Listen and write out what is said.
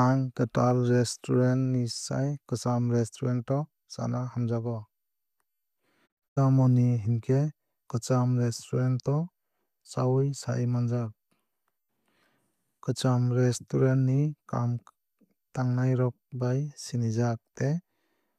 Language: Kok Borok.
Ang kwtal restaurant ni sai kwcham restaurant o chana hamjago. Tamoni hinkhe kwcham restaurant o chawui sai manjak. Kwcham restaurant ni kaam tangnai rok bai sinijak tei